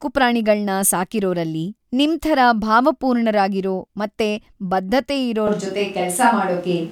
ಸಾಕುಪ್ರಾಣಿಗಳ್ನ ಸಾಕಿರೋರಲ್ಲಿ ನಿಮ್ಥರ ಭಾವಪೂರ್ಣರಾಗಿರೋ ಮತ್ತೆ ಬದ್ಧತೆಯಿರೋರ್‌ ಜೊತೆ ಕೆಲ್ಸ ಮಾಡೋಕೆ